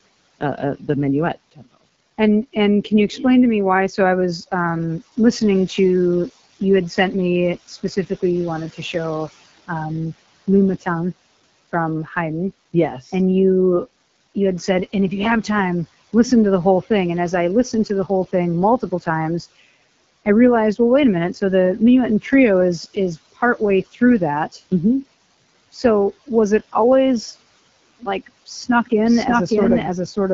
uh, uh the minuet tempo. And and can you explain to me why? So I was um, listening to you had sent me specifically you wanted to show um, Le Matin from Haydn. Yes. And you you had said, and if you have time, listen to the whole thing. And as I listened to the whole thing multiple times, I realized, well, wait a minute. So the minuet and trio is is part way through that. Mm-hmm. So was it always like snuck in as a sort of